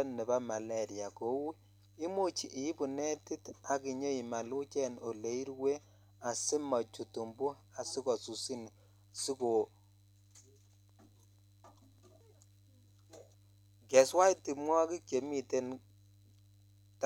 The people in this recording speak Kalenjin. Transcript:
nebo maleria kou imuch ibu netit ak inyoimaluchen oleirue asimochut imbu asikosusinsi ko (puse) keswek timwogik chemiten